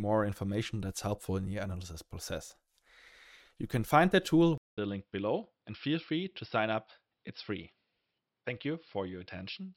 more information that's helpful in the analysis process. You can find that tool via the link below and feel free to sign up. It's free. Thank you for your attention.